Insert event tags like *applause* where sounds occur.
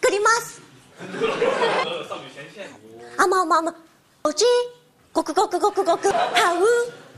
りますあまあまあまあウチごくごくごくごくや *laughs* り